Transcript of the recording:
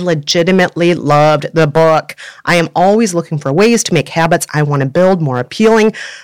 legitimately loved the book. I am always looking for ways to make habits I want to build more appealing